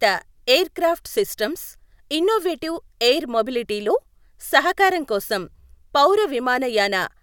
aircraft systems, innovative air మొబిలిటీలో సహకారం కోసం పౌరవిమాన యాన